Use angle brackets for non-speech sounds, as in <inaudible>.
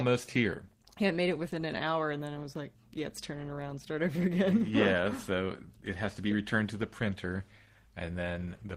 almost yeah. here yeah, it made it within an hour, and then I was like, yeah, it's turning around, start over again. <laughs> yeah, so it has to be returned to the printer, and then the